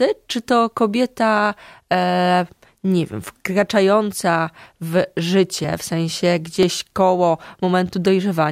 czy to kobieta. E nie wiem, wkraczająca w życie, w sensie gdzieś koło momentu dojrzewania,